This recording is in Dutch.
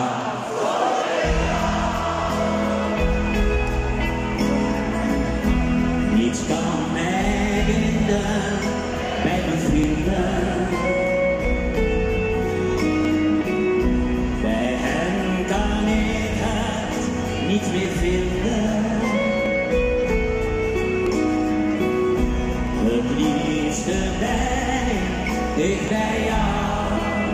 Niets kan mij binden bij mijn vrienden. Bij hen kan ik het niet meer vinden. Het liefste ben ik bij jou.